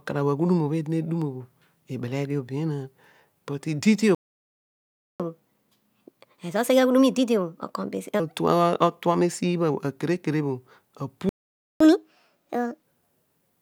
okarabh aghudum obho eedi needum bho